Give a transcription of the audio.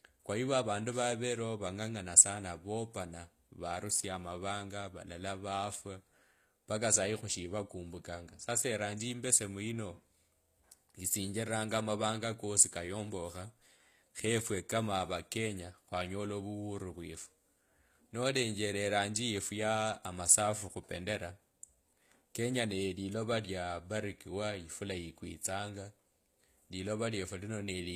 kwa hivyo avandu vaveleo vafwa baka sayi khushilivakimbukanga. Sasa eranji imbesemu yino isinjiriranga mavanga kosi kayombokha khefwe kama avakenya kwanyola ovuhuru vwefue nolenjele eranji yefu ya amasafu khupendera kenye nelilova lyabarikiwa eifula ikwitsanga lilova lwefu lino